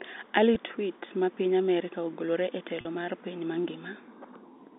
AliTwitt ma piny Amerka ogolore e telo mar piny mangima.